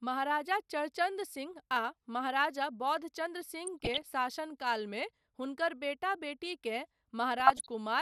महाराजा चर्चन्द सिंह आ महाराजा बोधचन्द्र सिंह के शासन कालमे हुनकर बेटा बेटी केँ महाराज कुमार